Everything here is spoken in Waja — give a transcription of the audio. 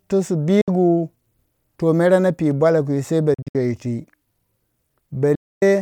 tosu bigu toh mere na pi bwaloki ba dya yiti belele